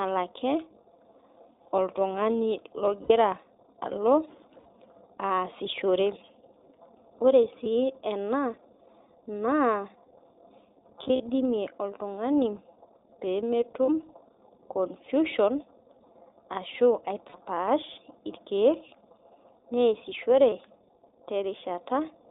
ake oltungani ogira alo aasishore ore si ena na kidimi oltungani pemetum confusion ashu aitapaaah irkiek neasishore terishata